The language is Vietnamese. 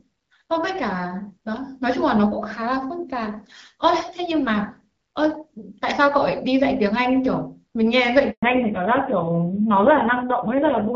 Ờ, với cả đó nói chung là nó cũng khá là phức tạp ơ thế nhưng mà ơ tại sao cậu lại đi dạy tiếng Anh kiểu mình nghe dạy Anh thì cảm giác kiểu nó rất là năng động ấy rất là vui